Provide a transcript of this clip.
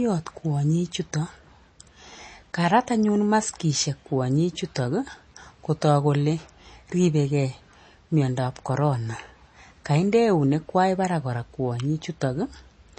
kwanyichuton. Karat anyun maskishek kwonyichuton kotook kole ripegei miondoab corona kaindi eunek kwai barak kwanyichuto